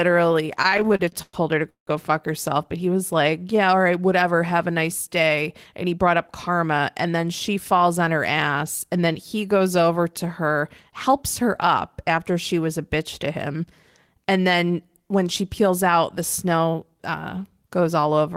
literally I would have told her to go fuck herself, but he was like, "Yeah, all right, whatever, have a nice day." And he brought up karma and then she falls on her ass and then he goes over to her, helps her up after she was a bitch to him. And then when she peels out, the snow uh, goes all over